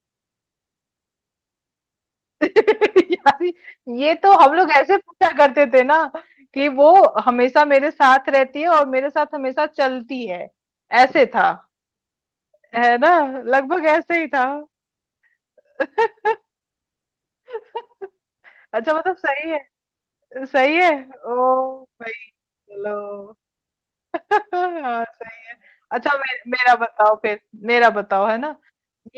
यार ये तो हम लोग ऐसे पूछा करते थे ना कि वो हमेशा मेरे साथ रहती है और मेरे साथ हमेशा चलती है ऐसे था है ना लगभग ऐसे ही था अच्छा मतलब सही है सही है ओ भाई चलो हाँ सही है अच्छा मे, मेरा बताओ फिर मेरा बताओ है ना